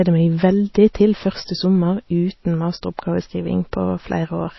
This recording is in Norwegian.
gleder jeg meg veldig til første sommer uten masteroppgaveskriving på flere år.